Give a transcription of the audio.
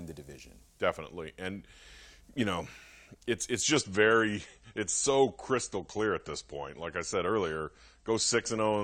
the division definitely. And you know, it's it's just very it's so crystal clear at this point. Like I said earlier, go six and zero oh